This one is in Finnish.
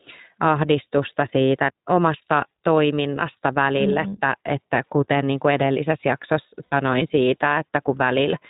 ahdistusta siitä omasta toiminnasta välillä, mm. että, että kuten niin kuin edellisessä jaksossa sanoin siitä, että kun välillä